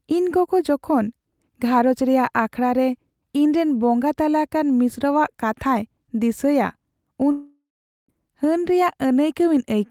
ᱤᱧ ᱜᱚᱜᱚ ᱡᱚᱠᱷᱚᱱ ᱜᱷᱟᱨᱚᱸᱡᱽ ᱨᱮᱭᱟᱜ ᱟᱠᱷᱲᱟᱨᱮ ᱤᱧᱨᱮᱱ ᱵᱚᱸᱜᱟ ᱛᱟᱞᱟ ᱟᱠᱟᱱ ᱢᱤᱥᱨᱟᱣᱟᱜ ᱠᱟᱛᱷᱟᱭ ᱫᱤᱥᱟᱹᱭᱟ ᱦᱟᱹᱱ ᱨᱮᱭᱟᱜ ᱟᱹᱱᱟᱹᱭᱠᱟᱹᱣᱤᱧ